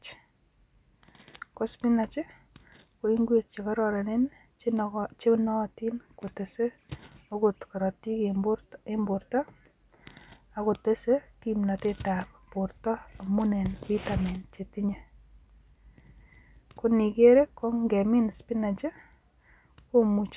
[spinach] ko spinach chii ko ingwek chekororonen chenootin kotese okot korotok en borto ak kotese kipnotet ab borto amun en vitamin chetinye, ko inikere rii ko nkemii spinach komuche